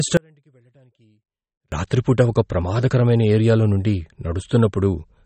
రెస్టారెంట్కి రాత్రిపూట ఒక ప్రమాదకరమైన ఏరియాలో నుండి నడుస్తున్నప్పుడు